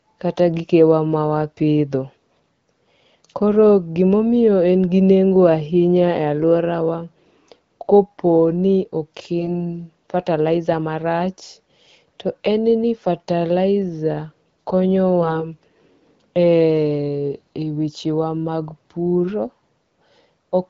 kata gike wa ma wapidho. Koro gimomiyo en gi nengo ahinya e aluora wa kopo ni oken fertilizer marach to en ni fertilizer konyo wa e weche wa mag puro.